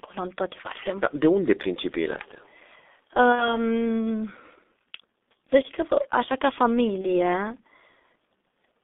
acolo în tot ce facem. Da, de unde principiile astea? Um, să știi că așa ca familie